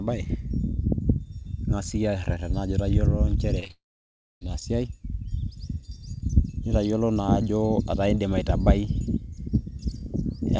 bae, ing'as iyie aretana ajo itayiolo nchere ina siai. nitayiolo naa ajo etaa idim aitabai